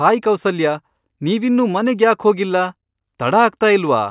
Hi Kausalya, ನೀವಿನ್ನೂ ಮನೆಗ್ ಯಾಕ್ ಹೋಗಿಲ್ಲ? ತಡ ಆಗ್ತಾ ಇಲ್ವಾ?